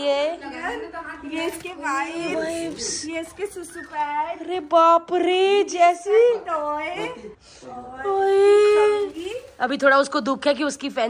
लिए ये इसके वाइब्स ये इसके सुसु अरे बाप रे जैसे अभी थोड़ा उसको दुख है कि उसकी फैंस